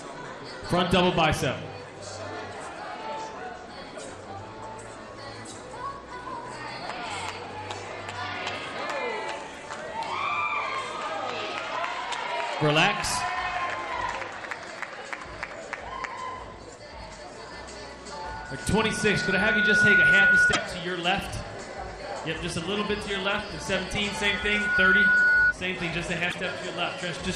Front double bicep. Relax. 26. Could I have you just take a half a step to your left? Yep, just a little bit to your left. And 17, same thing. 30, same thing, just a half step to your left. Just, just